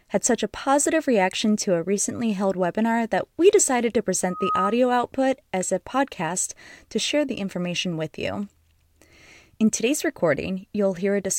had such a positive reaction to a recently held webinar that we decided to present the audio output as a podcast to share the information with you. In today's recording, you'll hear a